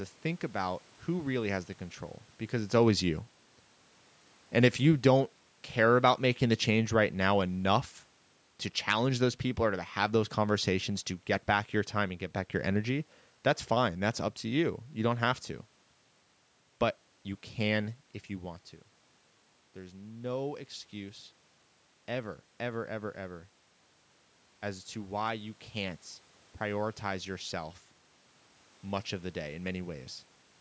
think about who really has the control because it's always you. And if you don't care about making the change right now enough to challenge those people or to have those conversations to get back your time and get back your energy, that's fine. That's up to you. You don't have to. But you can if you want to. There's no excuse ever, ever, ever, ever as to why you can't prioritize yourself much of the day in many ways.